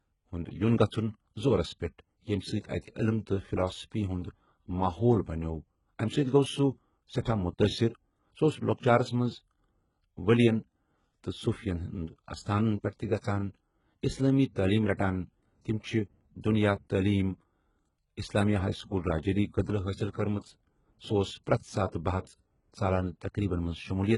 ہُنٛد یُن گَژھَن زورس پؠٹھ یم سۭتۍ اتہٕ علِم تہٕ فِلاسفی ہُنٛد ماحوٗل بنیو امہِ سۭتۍ گوٚو سُہ سٮ۪ٹھاہ متاثر سُہ اوس لۄکچارس منزٕ ؤلین تہٕ صوفین ہُنٛد اَستانن پٮ۪ٹھ تہِ گژھان اسلامی تٲلیٖم رٹان تم چھُ دنیإ تٲلیٖم اسلامیا سکول رجوری کدل حٲصل کٔرمٕژ سُہ اوس پرَٛتھ ساتہٕ بَحَژ، سالانہ تقریٖبن مَنٛز شمولیت